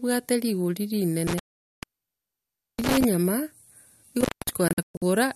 ebwate rigori rinene. enyama, nigo kogenda kogora